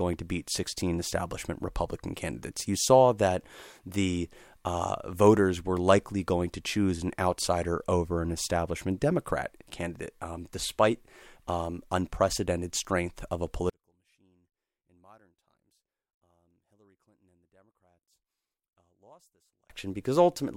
going to beat 16 establishment Republican candidates. You saw that the uh, voters were likely going to choose an outsider over an establishment Democrat candidate, um, despite um, unprecedented strength of a political machine in modern times. Um, Hillary Clinton and the Democrats uh, lost this election because ultimately